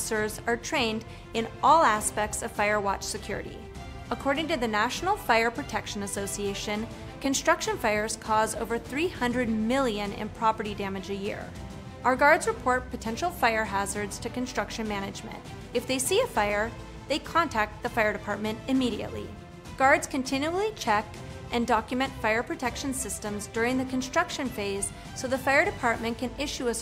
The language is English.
officers are trained in all aspects of firewatch security. According to the National Fire Protection Association, construction fires cause over 300 million in property damage a year. Our guards report potential fire hazards to construction management. If they see a fire, they contact the fire department immediately. Guards continually check and document fire protection systems during the construction phase so the fire department can issue a